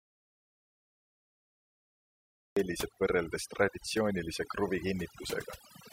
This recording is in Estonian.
eelised võrreldes traditsioonilise kruvikinnitusega?